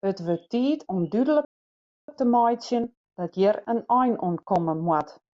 It wurdt tiid om dúdlik te meitsjen dat hjir in ein oan komme moat.